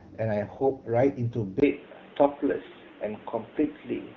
and I hope right into bed topless and completely